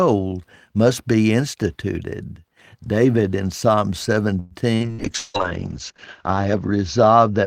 goal must be instituted. David in Psalm 17 explains, I have resolved that